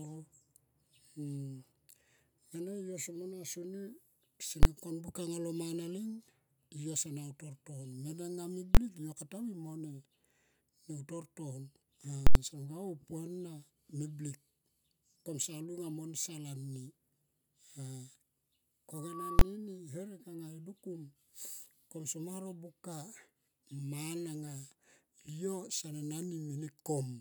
doro. Mene yo soma na soni sene kon buka lo mana leng, yo sona utor ton mene meblik yo katamui mone utor ton on puana me blik. Kosa lunga mo nsal ani ah kona anini herek anga e dukum kom soma ro buka mana nga yo a nani mene kom,